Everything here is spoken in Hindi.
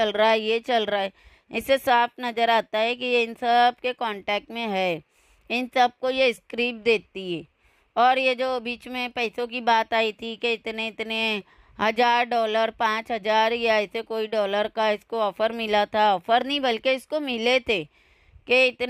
चल रहा है ये चल रहा है इससे साफ नज़र आता है कि ये इन सब के कॉन्टैक्ट में है इन सब को ये स्क्रिप्ट देती है और ये जो बीच में पैसों की बात आई थी कि इतने इतने हज़ार डॉलर पाँच हज़ार या ऐसे कोई डॉलर का इसको ऑफ़र मिला था ऑफ़र नहीं बल्कि इसको मिले थे कि इतने